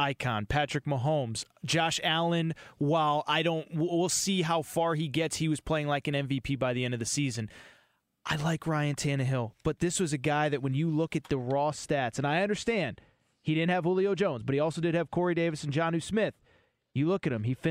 right. icon, Patrick Mahomes, Josh Allen. While I don't, we'll see how far he gets. He was playing like an MVP by the end of the season. I like Ryan Tannehill, but this was a guy that when you look at the raw stats, and I understand he didn't have Julio Jones, but he also did have Corey Davis and Jonnu Smith. You look at him, he